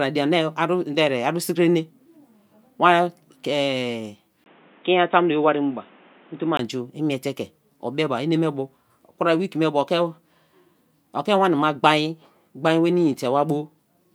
krama din ani aru sikri ene: wa kini nyana tamuno be wari mu ba, wa mu te mu imiete ke obe ba eneme bu weeki me bu oki wani gbain, gbain nwenii te wa bo